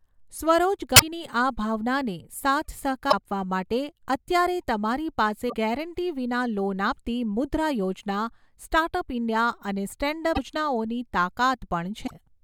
સ્વરોજગારીની આ ભાવનાને સાથસહકાર આપવા માટે અત્યારે તમારી પાસે ગેરેન્ટી વિના લોન આપતી મુદ્રા યોજના, સ્ટાર્ટઅપ ઇન્ડિયા અને સ્ટેન્ડઅપ યોજનાઓની તાકાત પણ